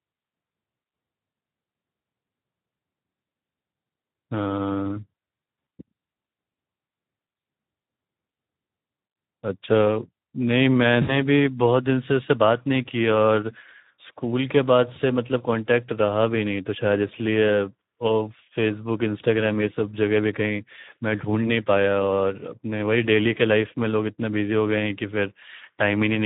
अच्छा अच्छा नहीं मैंने भी बहुत दिन से उससे बात नहीं की और स्कूल के बाद से मतलब कांटेक्ट रहा भी नहीं तो शायद इसलिए और फेसबुक इंस्टाग्राम ये सब जगह भी कहीं मैं ढूंढ नहीं पाया और अपने वही डेली के लाइफ में लोग इतना बिजी हो गए हैं कि फिर टाइम ही नहीं